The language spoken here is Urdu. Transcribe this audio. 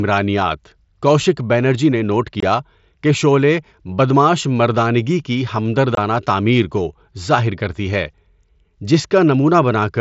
عمرانیات، کوشک بنرجی نے نوٹ کیا کہ شعلے ''بدمعاش' مردانگی کی ہمدردانہ تعمیر' کو ظاہر کرتی ہے جس کا نمونہ بنا